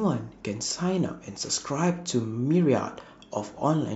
anyone can sign up and subscribe to myriad of online